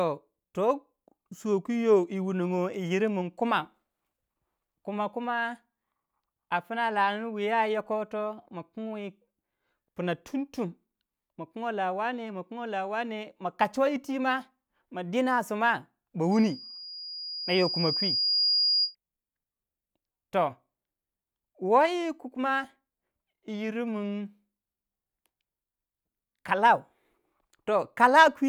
toh toh souw kwi yo yi wunonyo yi yir mun kumau. kumau kuma a puna lani wuyay yoko yitoh ma kingi wau pina tum tum. ma kinguwai la wane. ma kacho yiti ma ma dina suma ba wuni na yoh kumau kwi. toh wei ku kuma yi yir mum kalau, toh kalau